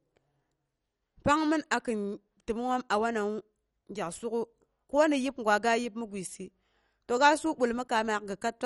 Pang mɨn akin təmongngoom a wanawu, gyak suk'u, ko ni yib gwa ga yeb mi guisɨ to ga su bul mi kaamaak gɨ kat